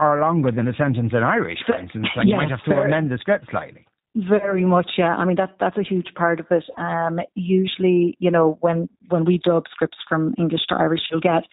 or longer than a sentence in Irish, for instance, and yes, you might have to amend the script slightly. Very much, yeah. I mean that that's a huge part of it. Um, usually, you know, when when we dub scripts from English to Irish, you'll get